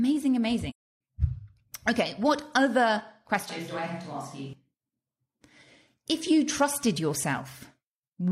amazing, amazing. Okay, what other questions do I have to ask you? If you trusted yourself,